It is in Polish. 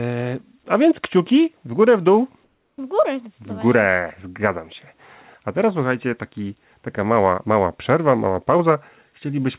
a więc kciuki w górę, w dół. W górę zdecydowanie. W górę, zgadzam się. A teraz słuchajcie, taki, taka mała, mała przerwa, mała pauza. Chcielibyśmy